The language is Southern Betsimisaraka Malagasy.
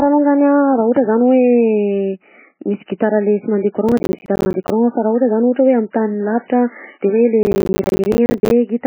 longany a raha ohatra zany hoe misy gitara le sy mandeha courant de misy gitara mandeha courant fa raha ohatra zany ohatra hoe amin'ny tany lavitra de hoe le mihirahira iny a de